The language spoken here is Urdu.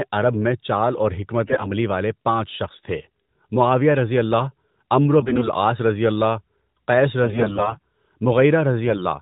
عرب میں چال اور حکمت عملی والے پانچ شخص تھے، Muawiya, Amr ibn al Aas, Qais, مُغیرہؓ،